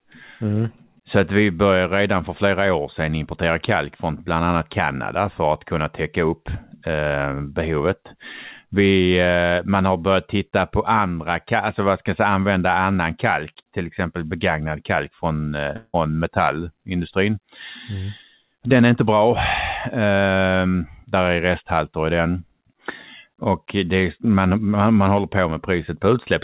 Mm. Så att vi började redan för flera år sedan importera kalk från bland annat Kanada för att kunna täcka upp eh, behovet. Vi, eh, man har börjat titta på andra, alltså vad ska jag säga, använda annan kalk, till exempel begagnad kalk från, eh, från metallindustrin. Mm. Den är inte bra. Eh, där är resthalter i den. Och är, man, man, man håller på med priset på